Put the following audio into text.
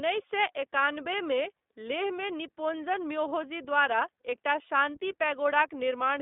उन्नैस सए एकानबेमे लेहमे निप्पोन्ज़न म्योहोजी द्वारा एकटा शान्ति पैगोडाक निर्माण